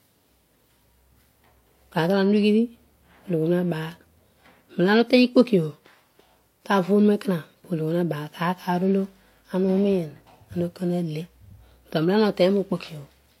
kaar olo ana udigho no ologhi